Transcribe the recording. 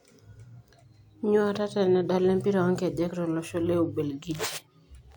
Nyuata tenedala empira onkejek tolosho le Ubelgiji.